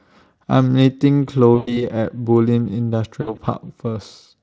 I'm meeting Chloe At Bulim Industrial Park First